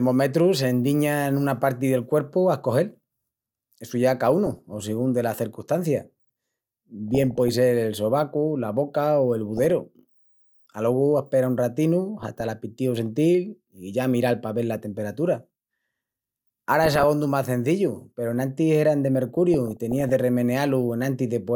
termometru se endiña en una parti del cuerpu a escogel, essu ya caúnu o sigún dela cercustancia. Bien puei sel el sobacu, la boca o el buderu. Alogu aspera un ratinu hata l'apitíu sentil i ya miral pa vel la temperatura. Ara es abondu más cenzillu peru enantis eran de mercuriu i tenías de remeneá-lu enantis de poel